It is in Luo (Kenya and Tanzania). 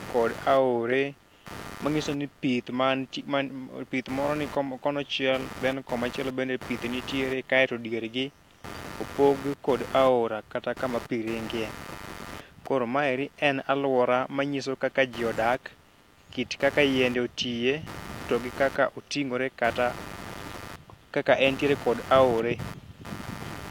kod aore nag'iso ni pith moro ni konchiel then komachielo be pith nitie, kae to diergi opg kod aora kata kama pi ringe. Koro ma en aluora manyiso kaka ji odak, kit kaka yiende otie, to gi kaka oting'ore kata kaka entiere kod aore.